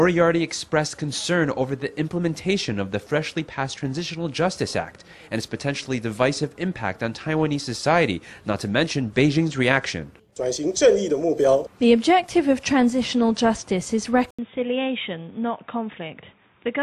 Moriarty expressed concern over the implementation of the freshly passed Transitional Justice Act and its potentially divisive impact on Taiwanese society, not to mention Beijing's reaction. The objective of transitional justice is reconciliation, not conflict. The